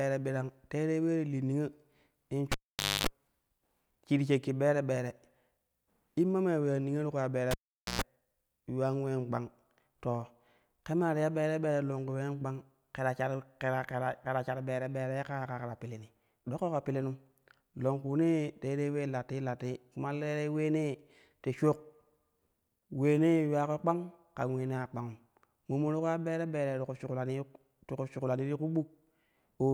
ɓere birang teerei ulee ti li niyo in shi ti shikko ɓere ɓere in maman uleya niya ti ku ya ɓere yuulan uleen kpang to ke ma ti ya ɓere ɓere longku ulee kpang ke ta sharim ke-kere kera-kera shar ɓere ɓere ka ya ka ke ta pidini do ƙoƙo pilinum longkuune teere ulee latti latti kuma le uleenee ti shuk uleenee yuularo kpang kam uleenee a kpangum ma moo ti ku ya ɓere ɓere ti ku shuklani ti ku shuklani ti ku buk oo